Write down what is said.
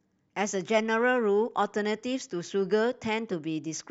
as a general rule alternatives to sugar tend to be describe